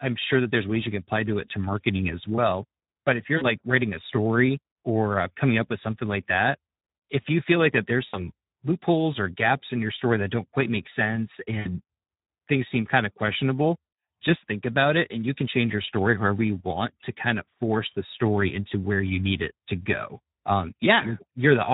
I'm sure that there's ways you can apply to it to marketing as well. But if you're like writing a story or uh, coming up with something like that, if you feel like that there's loopholes or gaps in your story that don't quite make sense and things seem kind of questionable, just think about it and you can change your story however you want to kind of force the story into where you need it to go um, yeah, you're, you're, the